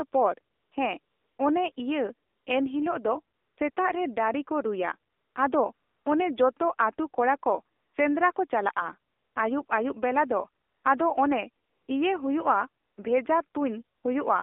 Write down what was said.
ᱯᱚᱨ ᱾ᱦᱮᱸ ᱚᱱᱮ ᱤᱭᱟᱹ ᱮᱱᱦᱤᱞᱳᱜ ᱫᱚ ᱥᱮᱛᱟᱜ ᱨᱮ ᱰᱟᱹᱨᱤᱠᱚ ᱨᱩᱭᱟ, ᱟᱫᱚ ᱚᱱᱮ ᱡᱚᱛᱚ ᱟᱹᱛᱩ ᱠᱚᱲᱟᱠᱚ ᱥᱮᱸᱫᱽᱨᱟᱠᱚ ᱪᱟᱞᱟᱜᱼᱟ ᱾ᱟᱹᱭᱩᱵ ᱟᱹᱭᱩᱵ ᱵᱮᱞᱟᱫᱚ ᱟᱫᱚ ᱚᱱᱮ ᱤᱭᱟᱹᱦᱩᱭᱩᱜᱼᱟ ᱵᱷᱮᱡᱟ ᱛᱷᱩᱧ ᱦᱩᱭᱩᱜᱼᱟ